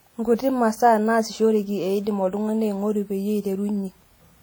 Nkutii masaa naasishoreki eidim oltung'ani aing'oru peyie eiterunyie.